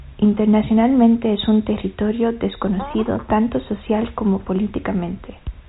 Internacionalmente es un territorio desconocido tanto social como políticamente.